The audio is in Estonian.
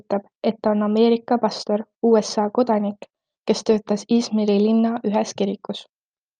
kirjutab, et ta on Ameerika pastor, USA kodanik, kes töötas Izmiri linna ühes kirikus.